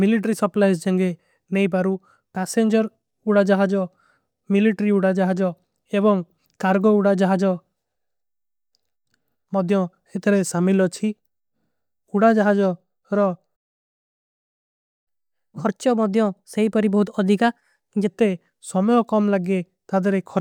Military supplies ଜଂଗେ ନହୀଂ ପାରୂ ପୈସେଂଜର ଉଡା। ଜହାଜୋ ମିଲିଟରୀ ଉଡା ଜହାଜୋ ଏବଂଗ କାରଗୋ ଉଡା ଜହାଜୋ ମଧ୍ଯୋଂ ଇତରେ। ସମୀଲୋ ଚୀ ଉଡା ଜହାଜୋ ରୋ ଖର୍ଚୋ ମଧ୍ଯୋଂ ସହୀ ପରୀ ବହୁତ ଅଧିକା ଜିତ୍ତେ। ସମଯୋଂ କାମ ଲଗେ ଥାଦରେ